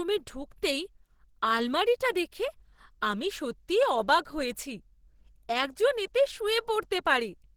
ঢুকতেই আলমারিটা দেখে আমি সত্যিই অবাক হয়েছি, একজন এতে শুয়ে পড়তে পারে!